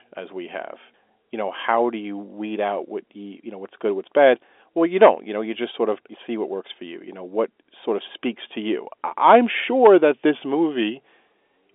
as we have. You know, how do you weed out what you you know what's good, what's bad? Well, you don't. You know, you just sort of see what works for you. You know, what sort of speaks to you. I'm sure that this movie